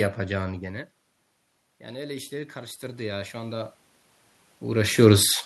yapacağını gene. Yani öyle işleri karıştırdı ya. Şu anda uğraşıyoruz.